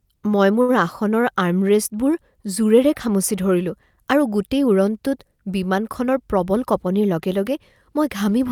মই মোৰ আসনৰ আৰ্মৰেষ্টবোৰ জোৰেৰে খামুচি ধৰিলোঁ আৰু গোটেই উৰণটোত বিমানখনৰ প্ৰবল কঁপনিৰ লগে লগে মই ঘামিবলৈ